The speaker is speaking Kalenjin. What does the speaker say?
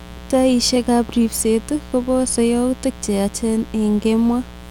Taishekap ripseet kopose yautik cheyachen en kemoo